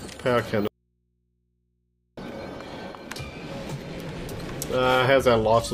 Power canister. Uh, how's our life